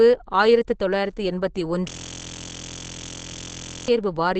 ஆயிரத்தி தொள்ளாயிரத்தி எண்பத்தி ஒன்றில் முன்தேர்வு